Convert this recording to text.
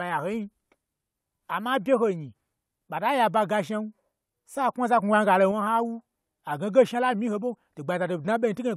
ɓa yan ho nyi. Amma abye ho nyi, ɓa ta ya ba ga jen, sai aknwu a za knwu knwu ya nu, a wna ho awu, a gna n haiye ge o shna la myin hoɓo to gbagyi zato dna n ɓo yin, n twuge